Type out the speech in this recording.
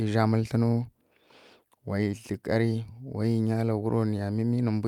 zja mǝlǝ tlǝnu wayi tle ƙari wayi zaga wuro niya miynǝ mbwi